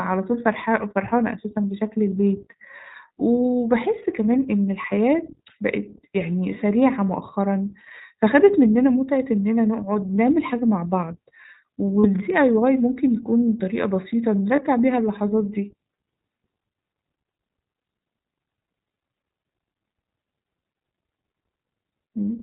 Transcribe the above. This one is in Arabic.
على طول فرحانة فرحانة أساسا بشكل البيت وبحس كمان إن الحياة بقت يعني سريعة مؤخرا فخدت مننا متعة إننا نقعد نعمل حاجة مع بعض والدي اي واي ممكن يكون طريقة بسيطة نرجع بيها اللحظات دي مم.